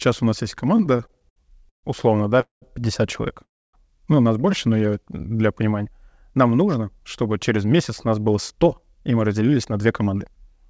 сейчас у нас есть команда, условно, да, 50 человек. Ну, у нас больше, но я для понимания. Нам нужно, чтобы через месяц у нас было 100, и мы разделились на две команды.